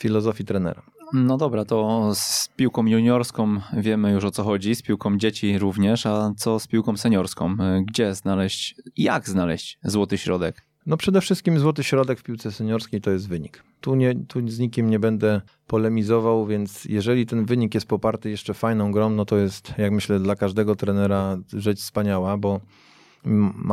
filozofii trenera. No dobra, to z piłką juniorską wiemy już o co chodzi, z piłką dzieci również, a co z piłką seniorską? Gdzie znaleźć, jak znaleźć złoty środek? No przede wszystkim złoty środek w piłce seniorskiej to jest wynik. Tu, nie, tu z nikim nie będę polemizował, więc jeżeli ten wynik jest poparty jeszcze fajną grą, no to jest, jak myślę, dla każdego trenera rzecz wspaniała, bo ma,